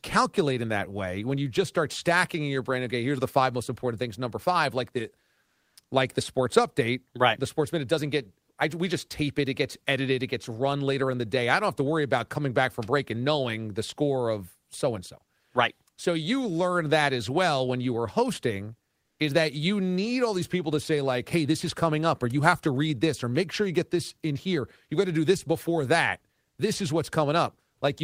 calculating that way. When you just start stacking in your brain, okay, here's the five most important things. Number five, like the like the sports update, right? The sports minute doesn't get. I, we just tape it. It gets edited. It gets run later in the day. I don't have to worry about coming back from break and knowing the score of so and so. Right. So you learned that as well when you were hosting is that you need all these people to say like, "Hey, this is coming up," or "You have to read this," or "Make sure you get this in here." You got to do this before that. This is what's coming up. Like you